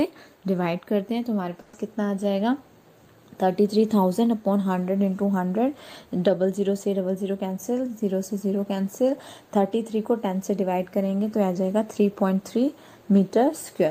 से डिवाइड करते हैं तो हमारे पास कितना आ जाएगा thirty three thousand upon hundred into hundred double zero से डबल ज़ीरो कैंसिल ज़ीरो से ज़ीरो कैंसिल थर्टी थ्री को टेन से डिवाइड करेंगे तो आ जाएगा three point three metre square